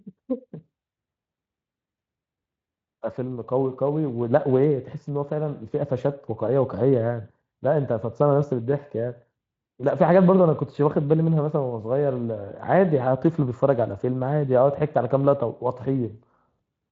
فيلم قوي قوي ولا وايه تحس ان هو فعلا في قفشات واقعيه واقعيه يعني لا انت فطسانه نفسك بالضحك يعني لا في حاجات برضه انا كنتش واخد بالي منها مثلا وانا صغير ل- عادي طفل بيتفرج على فيلم عادي اه ضحكت على كام لقطه واطحين